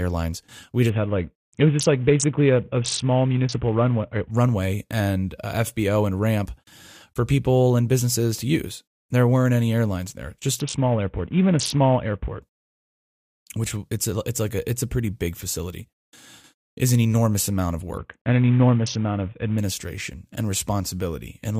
airlines. We just had like it was just like basically a, a small municipal runway, uh, runway and FBO and ramp for people and businesses to use. There weren't any airlines there, just a small airport. Even a small airport which it's a, it's like a it's a pretty big facility is an enormous amount of work and an enormous amount of administration and responsibility and